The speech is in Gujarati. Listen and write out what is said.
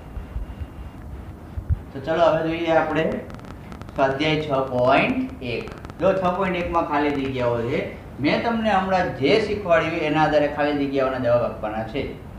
તો ચલો હવે જોઈએ આપણે સ્વાધ્યાય છ પોઈન્ટ એક જો છ પોઈન્ટ એકમાં ખાલી જગ્યાઓ છે મેં તમને હમણાં જે શીખવાડ્યું એના આધારે ખાલી જગ્યાઓના જવાબ આપવાના છે